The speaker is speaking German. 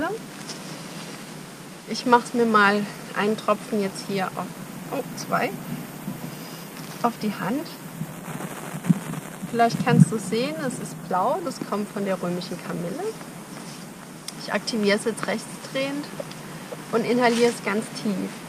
Ich mache es mir mal einen Tropfen jetzt hier auf, oh, zwei, auf die Hand. Vielleicht kannst du sehen, es ist blau, das kommt von der römischen Kamille. Ich aktiviere es jetzt rechtsdrehend und inhaliere es ganz tief.